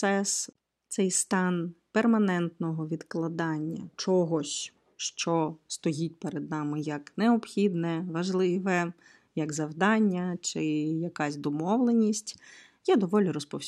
процес, цей стан перманентного відкладання чогось, що стоїть перед нами як необхідне, важливе, як завдання чи якась домовленість, є доволі